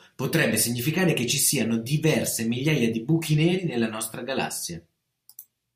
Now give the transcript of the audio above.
potrebbe significare che ci siano diverse migliaia di buchi neri nella nostra galassia.